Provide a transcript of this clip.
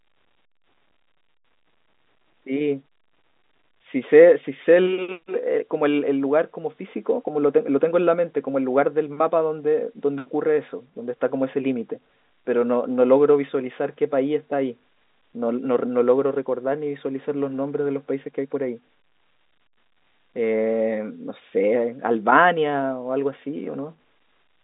y si sé, si sé el, eh, como el, el lugar como físico, como lo, ten- lo tengo en la mente, como el lugar del mapa donde, donde ocurre eso, donde está como ese límite, pero no, no logro visualizar qué país está ahí. No, no, no logro recordar ni visualizar los nombres de los países que hay por ahí. Eh, no sé, Albania o algo así, ¿o no?